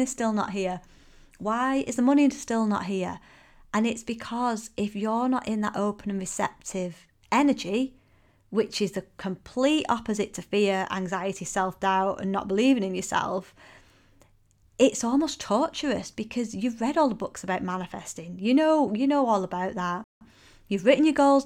still not here? Why is the money still not here? And it's because if you're not in that open and receptive energy, which is the complete opposite to fear, anxiety, self doubt, and not believing in yourself, it's almost torturous because you've read all the books about manifesting. You know, you know all about that. You've written your goals